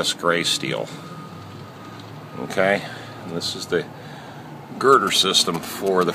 this gray steel. Okay, and this is the girder system for the